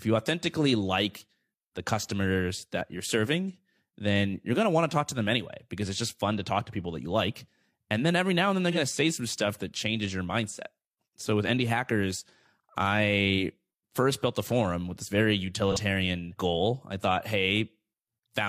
if you authentically like the customers that you're serving, then you're going to want to talk to them anyway because it's just fun to talk to people that you like. And then every now and then they're going to say some stuff that changes your mindset. So with Indie Hackers, I first built the forum with this very utilitarian goal. I thought, hey,